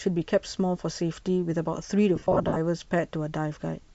should be kept small for safety with about three to four divers paired to a dive guide